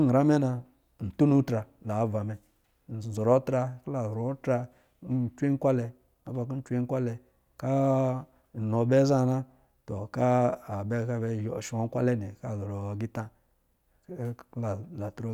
ra mɛ na ntuno atra nanven nɛ nzɔrɔ atra kɔ̄ cwe nkwalɛ ava kɔ̄ ncwe nkwalɛ nkɔ̄ nɔ bɛ za na tɔ kɔ̄ nɔ shɔ nkwadz nnɛ kɔa zɔrɔ igita. Kɔ̄ la trɔ